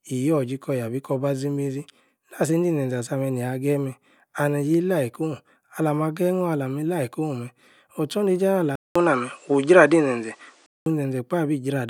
iyor-ji koyabi-kor-ba-Ʒi-meī-Ʒi. na-sa-en-di-nƷe-Ʒe asameh-nia-geyí meh,? ani-yi-like oooh alama-geyi-eahnor. alami-like-oh-meh. oc-tchor-neȳe-anah-alah-nwu na-meh. wu-j̄ra-di nƷe-Ʒe. kowu mi-Ʒen-Ʒe kpa. abí-j̄ra